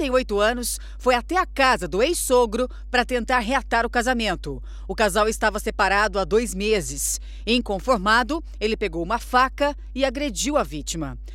38 anos, foi até a casa do ex-sogro para tentar reatar o casamento. O casal estava separado há dois meses. Inconformado, ele pegou uma faca e agrediu a vítima.